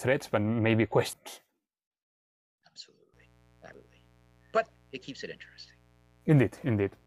threats, but maybe questions. Absolutely, absolutely, but it keeps it interesting. Indeed, indeed.